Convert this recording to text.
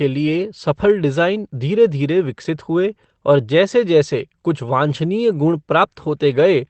के लिए सफल डिज़ाइन धीरे धीरे विकसित हुए और जैसे जैसे कुछ वांछनीय गुण प्राप्त होते गए